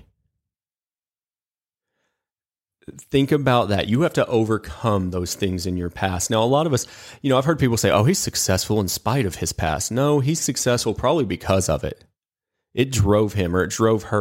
Think about that. You have to overcome those things in your past. Now, a lot of us, you know, I've heard people say, oh, he's successful in spite of his past. No, he's successful probably because of it. It drove him or it drove her